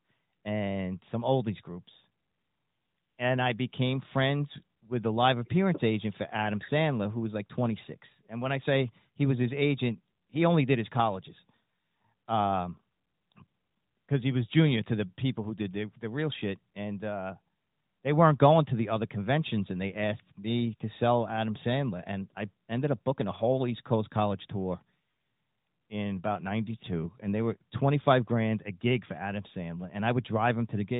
and some oldies groups and I became friends with the live appearance agent for Adam Sandler, who was like 26. And when I say he was his agent, he only did his colleges, because um, he was junior to the people who did the, the real shit, and uh, they weren't going to the other conventions, and they asked me to sell Adam Sandler, and I ended up booking a whole East Coast college tour in about 92 and they were 25 grand a gig for adam sandler and i would drive him to the